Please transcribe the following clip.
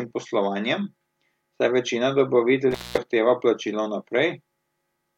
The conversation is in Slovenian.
poslovanjem, saj večina dobaviteljev zahteva plačilo vnaprej,